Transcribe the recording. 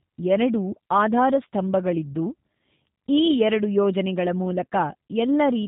ಎರಡೂ ಆಧಾರಸ್ಥಂಬಗಳಿದ್ದು, ಈ ಎರಡು ಯೋಜನೆಗಳ ಮೂಲಕ ಎಲ್ಲ